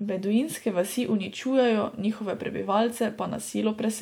Beduinske vasi uničujejo, njihove prebivalce pa na silo